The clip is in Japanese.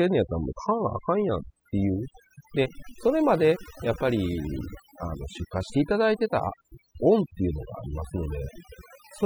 けるんやったらもう買わなあかんやんっていう。で、それまでやっぱり、あの、出荷していただいてた恩っていうのがありますので、そ